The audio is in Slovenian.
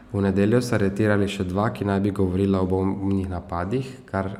V nedeljo so aretirali še dva, ki bi naj govorila o bombnih napadih, kar